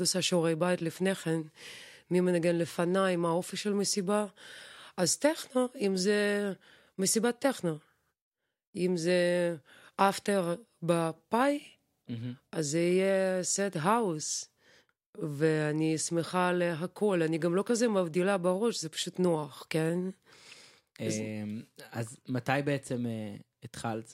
עושה שיעורי בית לפני כן, מי מנגן לפניי, מה האופי של מסיבה. אז טכנו, אם זה מסיבת טכנו, אם זה אפטר בפאי, mm-hmm. אז זה יהיה סט האוס. ואני שמחה על הכל, אני גם לא כזה מבדילה בראש, זה פשוט נוח, כן? אז, אמ, אז מתי בעצם uh, התחלת?